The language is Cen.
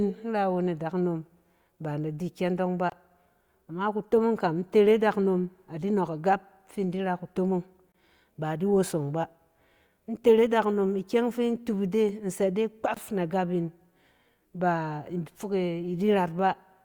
in ra won na dakunom, ba na di ikyɛng ɔng bá, ama kutomong kak, in ntere adakunom, a di nɔk agap fin in di ra kutomong, ba a di wosong bá, ntere adakunom ikyɛng fi in tup ide kpaf! Na agap in, ba fok ye i di rat bá,